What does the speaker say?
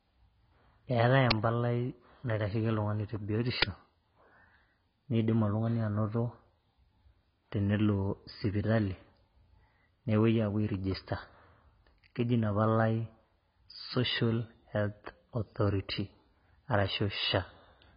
Eetae empalai naitasheki oltung'ani te biotisho, nidim oltung'ani anoto tenelo sipitali, nepoi apuo airijista. Keji inapalai Social Health Authority ,arashu SHA.